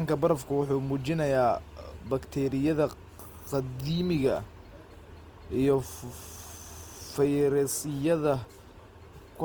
barafku wuxuu muujinayaa bakteeriyada qadiimiga ah iyo fayrasyada ku